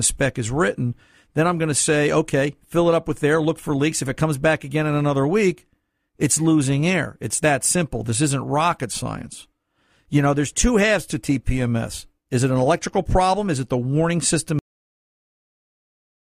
the spec is written. Then I'm going to say, okay, fill it up with air, look for leaks. If it comes back again in another week, it's losing air. It's that simple. This isn't rocket science. You know, there's two halves to TPMS. Is it an electrical problem? Is it the warning system there